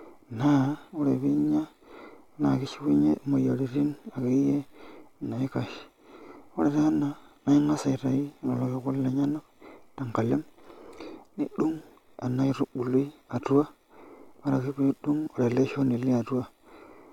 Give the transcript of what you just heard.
na ore piinya na kishiunye moyiaritin akeyie naikasha ore ena naingasa aitaki irkiku lenyenak tenkalem nidung enaitubului atua ore ake pidung enaitubului atua